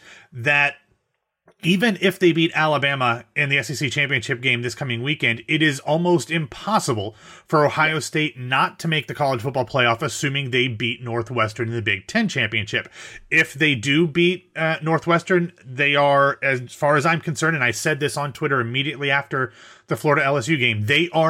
that even if they beat Alabama in the SEC championship game this coming weekend, it is almost impossible for Ohio State not to make the college football playoff, assuming they beat Northwestern in the Big Ten championship. If they do beat uh, Northwestern, they are, as far as I'm concerned, and I said this on Twitter immediately after the Florida LSU game, they are